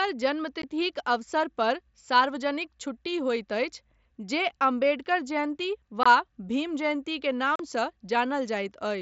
जन्मतिथिक अवसर पर सार्वजनिक छुट्टी होइत अछि जे अम्बेडकर जयन्ती वा भीम जयन्ती के नामसँ जानल जाइत